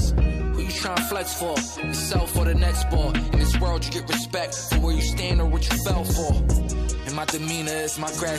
Who you trying to flex for? Yourself or the next ball? In this world, you get respect for where you stand or what you fell for demeanor my grass